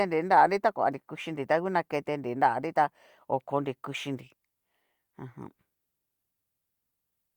nranri ta kuanri kuxhinri tá ngu naketenri nranri, ta okonri kuchinri, ajan.